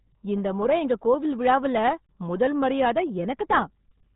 இந்த முறை எங்க கோவில் விழாவுல முதல் மரியாதைய எனக்குதான்.